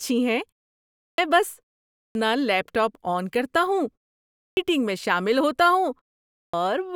اچھی ہیں۔ میں بس اپنا لیپ ٹاپ آن کرتا ہوں، میٹنگ میں شامل ہوتا ہوں اور